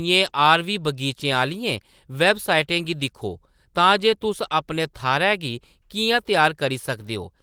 RV. बगीचें आह्‌लियें वेबसाइटें गी दिक्खो तां जे तुस अपने थाह्‌‌‌रै गी किʼयां त्यार करी सकदे